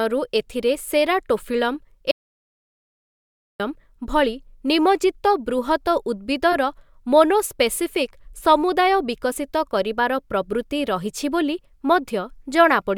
ଏଥିରେ ସେରାଟୋଫିଲ୍ଲମ ଭଳି ନିମଜ୍ଜିତ ବୃହତ ଉଦ୍ଭିଦର ମୋନୋସ୍ପେସିଫିକ୍ ସମୁଦାୟ ବିକଶିତ କରିବାର ପ୍ରବୃତି ରହିଛି ବୋଲି ମଧ୍ୟ ଜଣାପଡ଼ିଛି